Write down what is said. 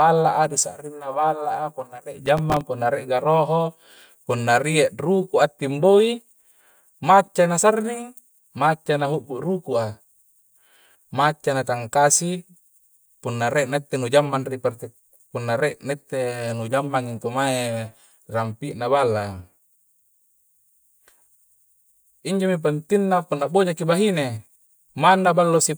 balla a di sa'rinna balla a punna rie jammang puna rie garoho punna rie ruku attimboi macca na sa'rring macca na hu'bu ruku a macca na tangkasi punna rie naitte nu jammang ri punna rie na itte nu jammanga intu mae ri rampi' na balla a injomi pantingna punna bojaki bahine manna ballo